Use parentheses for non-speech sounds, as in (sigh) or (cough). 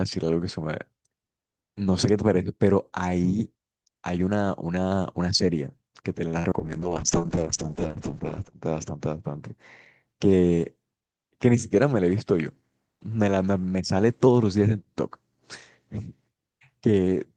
decir algo que se me, no sé qué te parece, pero ahí hay una, una, una serie que te la recomiendo bastante, bastante, bastante, bastante, bastante, bastante, que, que ni siquiera me la he visto yo. Me la, me, me sale todos los días en TikTok. (laughs) que,